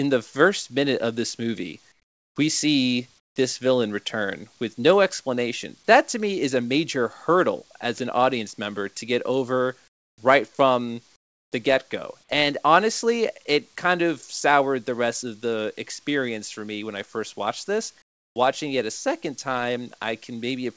in the first minute of this movie, we see this villain return with no explanation, that to me is a major hurdle as an audience member to get over right from the get go. And honestly, it kind of soured the rest of the experience for me when I first watched this. Watching it a second time, I can maybe